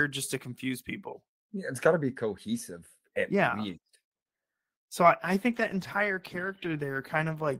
just to confuse people. Yeah, it's got to be cohesive. yeah. Least. So I, I think that entire character there kind of like